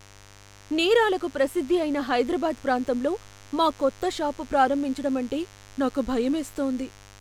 నేరాలకు ప్రసిద్ధి అయిన హైదరాబాద్ ప్రాంతంలో మా కొత్త షాపు ప్రారంభించటం అంటే నాకు భయమేస్తోంది.